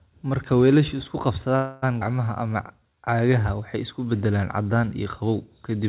Marka weelashu isku qabsadaan, gacmaha ama cagaha waxay isu beddelaan caddaan iyo qabow, ka